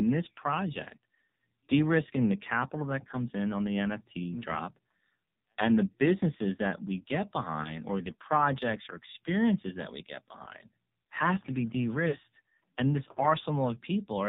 in this project, de risking the capital that comes in on the NFT mm-hmm. drop and the businesses that we get behind or the projects or experiences that we get behind has to be de risked. And this arsenal of people are